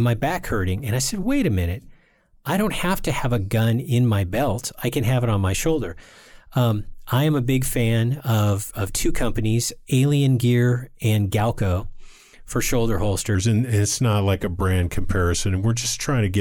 my back hurting. And I said, wait a minute. I don't have to have a gun in my belt. I can have it on my shoulder. Um, I am a big fan of, of two companies, Alien Gear and Galco for shoulder holsters. And, and it's not like a brand comparison. And we're just trying to get